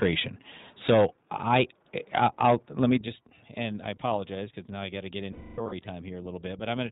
So I I'll let me just and I apologize because now I got to get into story time here a little bit, but I'm going to